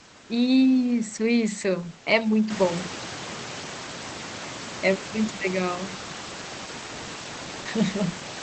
Isso, isso. É muito bom. É muito legal.